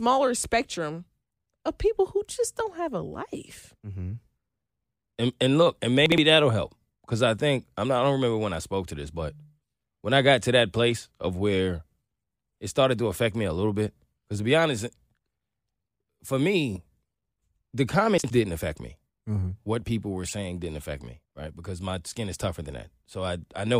smaller spectrum of people who just don't have a life. Mm-hmm. And, and look, and maybe that'll help because I think I'm not. I don't remember when I spoke to this, but when I got to that place of where it started to affect me a little bit, because to be honest, for me, the comments didn't affect me. Mm-hmm. What people were saying didn't affect me, right? Because my skin is tougher than that, so I I know